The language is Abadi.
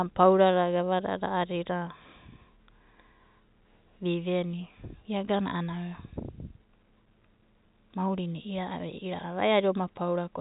paora dada adida viveni. Iagana ana, maurine ira'a aeadi oma paora ko